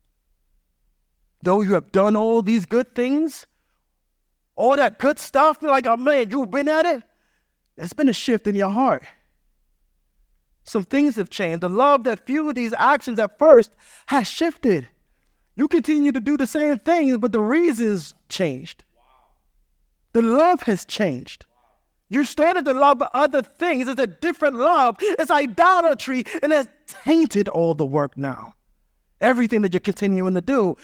Though you have done all these good things, all that good stuff, like, oh man, you've been at it. There's been a shift in your heart. Some things have changed. The love that fueled these actions at first has shifted. You continue to do the same things, but the reasons changed. The love has changed. You started to love other things. It's a different love. It's idolatry and it's tainted all the work now. Everything that you're continuing to do.